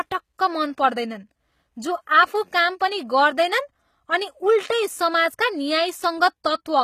पटक्क मनपर्दैनन् जो आफू काम पनि गर्दैनन् अनि उल्टै समाजका न्यायसङ्गत तत्त्वहरूको